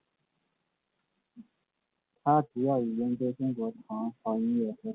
他主要以研究中国唐朝音乐和